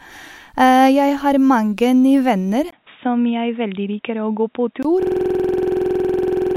Jeg har mange ny venner som jeg veldig liker å gå på tur